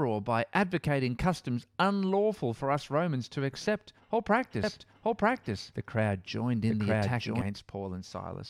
by advocating customs unlawful for us Romans to accept or practice. The crowd joined in the attack against Paul and Silas,